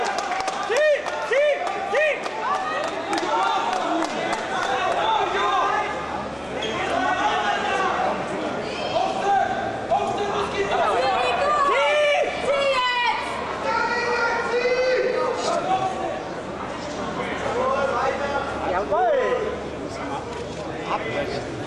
Schlager.